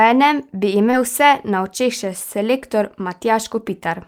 Obenem bi imel vse na očeh še selektor Matjaž Kopitar!